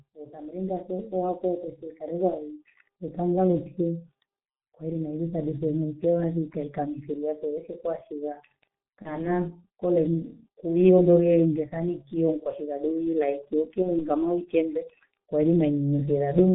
nika mlinga koko wako kuchi kalelai, nikangalo pyee kwaeli mailipa dipomokea nkaeka mithili ya koleshekwa shiva, kanaa kole ni kuiyendele ingethanikiyo nkwashila doile aikyo kioingama ichembe, kwaeli maimunkela